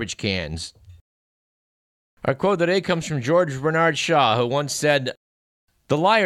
cans. Our quote today comes from George Bernard Shaw, who once said, The liar's